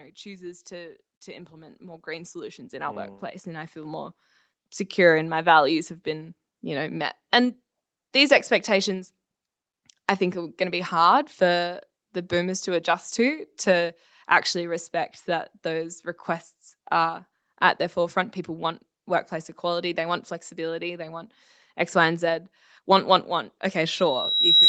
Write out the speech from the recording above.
know, chooses to to implement more green solutions in our mm. workplace. And I feel more secure and my values have been, you know, met. And these expectations I think are going to be hard for the boomers to adjust to, to actually respect that those requests are at their forefront. People want workplace equality, they want flexibility, they want X, Y, and Z. Want, want, want. Okay, sure. You could